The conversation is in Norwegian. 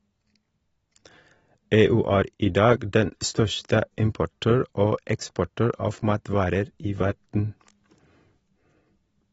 EU er i dag den største importør og eksportør av matvarer i verden.